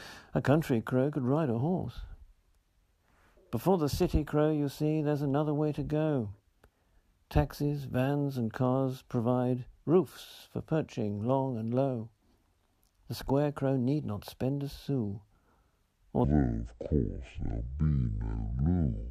A country crow could ride a horse, before the city crow, you see, there's another way to go. Taxis, vans, and cars provide roofs for perching long and low. The square crow need not spend a sou, although, of course, there'll be no loo.